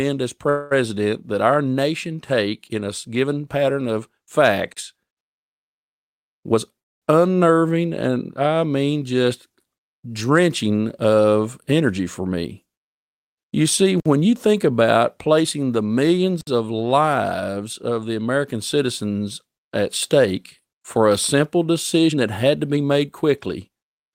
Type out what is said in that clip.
as president that our nation take in a given pattern of facts was unnerving and I mean just drenching of energy for me. You see, when you think about placing the millions of lives of the American citizens at stake for a simple decision that had to be made quickly,